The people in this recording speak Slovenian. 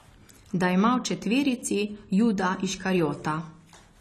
Da ima v četverici Juda Iškarijota.